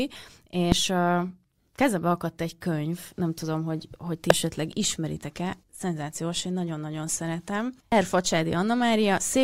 És uh, akadt egy könyv, nem tudom, hogy, hogy ti esetleg ismeritek-e, szenzációs, én nagyon-nagyon szeretem. Erfacsádi Anna Mária,